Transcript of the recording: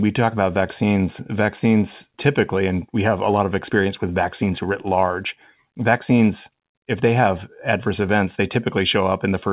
we talk about vaccines. Vaccines typically, and we have a lot of experience with vaccines writ large. Vaccines, if they have adverse events, they typically show up in the